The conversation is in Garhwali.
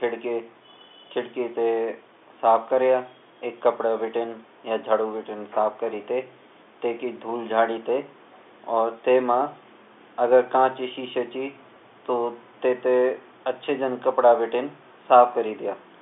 झाड़ ल्योला मिटटी झांड़ के कपडे बुदीन अर कपडा से झाड़ीते हमुन एक गीलू कपडा ल्योनड अर गीला कपडाते हमुन अच्छा तरह से साफ़ कन अगर कांचे ची ता थोड़ा अखबारे बुदीन साफ़ कर दया अर अगर कंचे नी ची ता कपडे या गीला कपडे बुदीन साफ़ कन अर उ चमक जान बोहोत सुन्दर चमक जान।